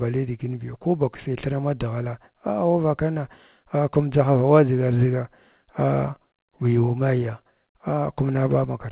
auwa vakam á kem dzahava auwa vakanna á ken dzahava auwa dziga a a yuwa maya aa kəm ne ba